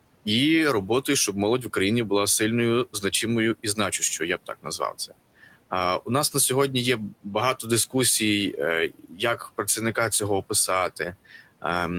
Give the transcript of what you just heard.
і роботою, щоб молодь в Україні була сильною, значимою і значущою, я б так назвав це. У нас на сьогодні є багато дискусій, е, як працівника цього описати. Ем,